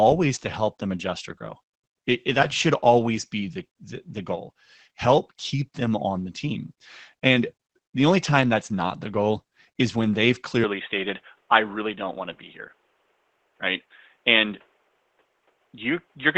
always to help them adjust or grow. It, it, that should always be the, the, the goal. Help keep them on the team. And the only time that's not the goal is when they've clearly stated, "I really don't want to be here," right? And you you're going